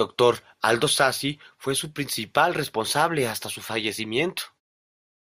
doctor Aldo Sassi fue su principal responsable hasta su fallecimiento.